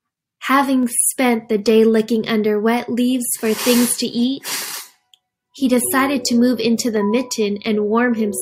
having spent the day looking under wet leaves for things to eat. He decided to move into the mitten and warm